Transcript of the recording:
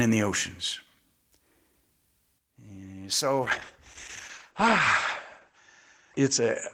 in the oceans. So, ah, it's a,